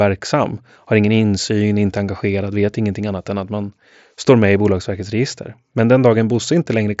verksam, har ingen insyn, inte engagerad, vet ingenting annat än att man står med i Bolagsverkets register. Men den dagen Bosse inte längre